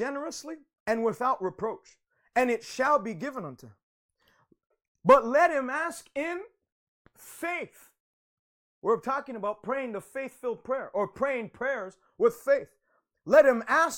generously and without reproach, and it shall be given unto him. But let him ask in faith. We're talking about praying the faith filled prayer or praying prayers with faith. Let him ask